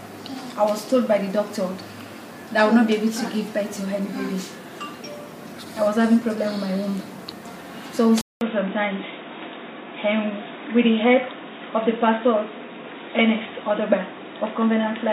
I was told by the doctor that I would not be able to give birth to any baby. I was having problem with my womb. So we stayed for some time. And with the help of the pastor Ernest Odogba of Covenant